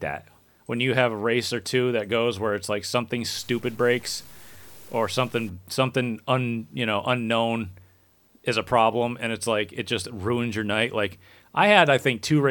that. When you have a race or two that goes where it's like something stupid breaks or something, something un, you know, unknown is a problem. And it's like, it just ruins your night. Like I had, I think, two